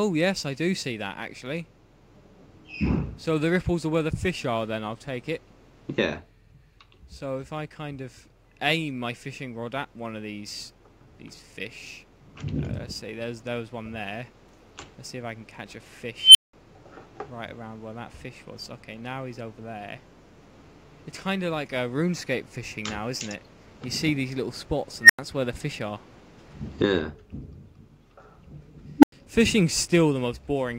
Oh yes, I do see that actually. So the ripples are where the fish are. Then I'll take it. Yeah. So if I kind of aim my fishing rod at one of these these fish. Uh, let's see, there's there was one there. Let's see if I can catch a fish right around where that fish was. Okay, now he's over there. It's kind of like a uh, RuneScape fishing now, isn't it? You see these little spots, and that's where the fish are. Yeah. Fishing's still the most boring